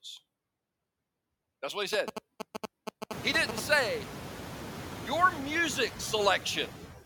That's what he said. He didn't say, your music selection